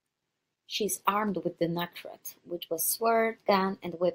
She is armed with the Necrod, which has sword, gun, and whip